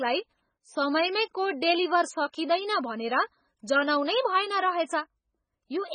समयमै code deliver सकिँदैन भनेर जनाउनै भएन रहेछ। यो